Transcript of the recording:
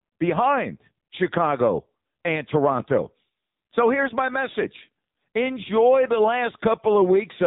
behind Chicago and Toronto. So here's my message. Enjoy the last couple of weeks